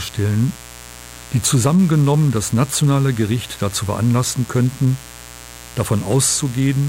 darstellen, die zusammengenommen das nationale Gericht dazu veranlassen könnten, davon auszugehen,